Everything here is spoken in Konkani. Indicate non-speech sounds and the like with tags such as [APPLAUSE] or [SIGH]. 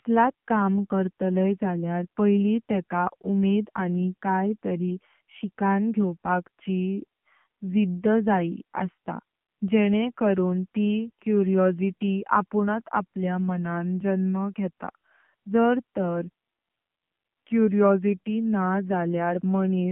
कसात काम करतलै जाल्यार पहली तेका उमेद आणि काय तरी शिकन घ्यावपाक ची जिद्द जाई असता जेनें करून ती आपुनात आपल्या मनांत जन्म घेतां। जर तर [HESITATION] ण्हा जाल्यार मनिस